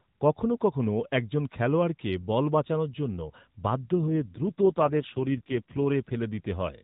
কখনও কখনও একজন খেলোয়াড়কে বল বাঁচানোর জন্য বাধ্য হয়ে দ্রুত তাদের শরীরকে ফ্লোরে ফেলে দিতে হয়।